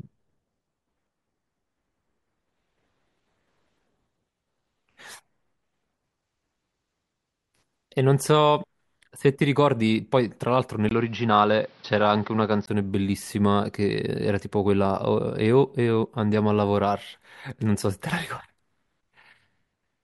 E non so se ti ricordi, poi tra l'altro nell'originale c'era anche una canzone bellissima che era tipo quella "Oh, E oh, e oh, andiamo a lavorare. Non so se te la ricordi.